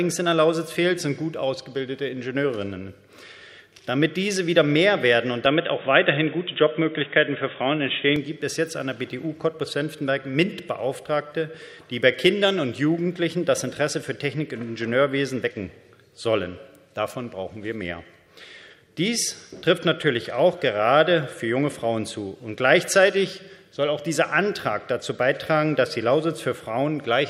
in der Lausitz fehlt, sind gut ausgebildete Ingenieurinnen. Damit diese wieder mehr werden und damit auch weiterhin gute Jobmöglichkeiten für Frauen entstehen, gibt es jetzt an der BTU Cottbus-Senftenberg MINT-Beauftragte, die bei Kindern und Jugendlichen das Interesse für Technik und Ingenieurwesen wecken sollen. Davon brauchen wir mehr. Dies trifft natürlich auch gerade für junge Frauen zu. Und gleichzeitig soll auch dieser Antrag dazu beitragen, dass die Lausitz für Frauen